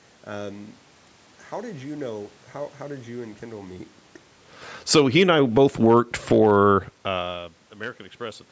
Um, how did you know? How how did you and Kendall meet? So he and I both worked for uh, American Express at the